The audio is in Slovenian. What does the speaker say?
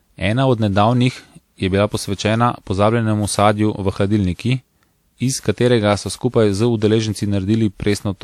Ena od nedavnih je bila posvečena pozabljenemu sadju v hladilniki, iz katerega so skupaj z udeleženci naredili presno